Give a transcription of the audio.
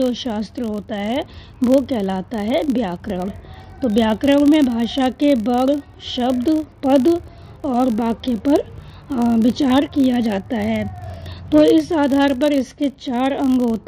जो शास्त्र होता है वो कहलाता है व्याकरण तो व्याकरण में भाषा के वर्ग शब्द पद और वाक्य पर विचार किया जाता है तो इस आधार पर इसके चार अंग होते